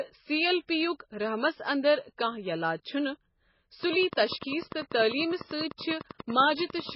C L P یک رحمس اندر كانہہ یلاج چھنہٕ، سُلی تشخیٖص تہٕ تٔعلیٖمہِ سۭتۍ چھ ماجہِ تہٕ